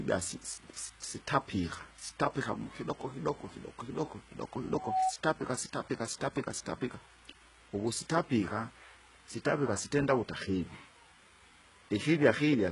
sida si- si- si- sitapika, sitapika mukidoko kidoko, kidoko kidoko, kidoko kidoko, kisitapika sitapika sitapika sitapika, uvusitapika, sitapika sitenda uvuta akivya. Ikivya kirya